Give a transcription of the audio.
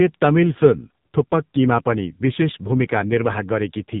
Tamil film थुप्पक्कीमा पनि विशेष भूमिका निर्वाह गरेकी